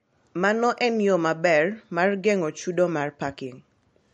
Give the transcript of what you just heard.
Mano en yo maber mar geng'o chudo mar parking.